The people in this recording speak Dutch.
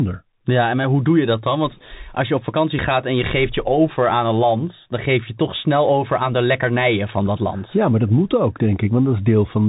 ander. Ja, en hoe doe je dat dan? Want als je op vakantie gaat en je geeft je over aan een land, dan geef je toch snel over aan de lekkernijen van dat land. Ja, maar dat moet ook, denk ik, want dat is deel van